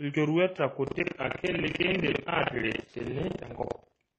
Ilchorueta kutik ake likindim aataret tene tenkop.